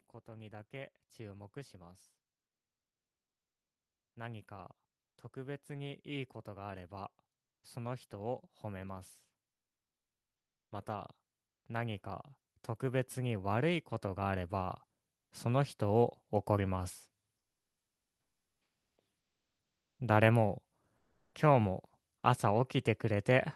ことにだけ注目します。何か特別にいいことがあればその人を褒めます。また何か特別に悪いことがあればその人を怒ります。誰も今日も朝起きてくれて